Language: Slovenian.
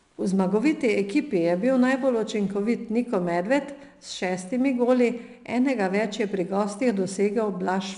V zmagoviti ekipi je bil najbolj učinkovit Niko Medved s šestimi goli, enega več je pri gostih dosegel Blaž